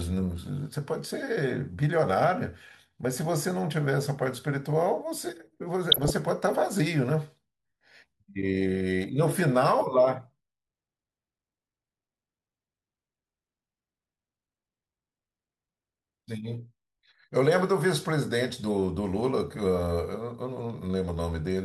no- você pode ser bilionário, mas se você não tiver essa parte espiritual, você, você, você pode estar vazio, né? E no final lá, sim. Eu lembro do vice-presidente do, do Lula, que, ah, eu, eu não lembro o nome dele,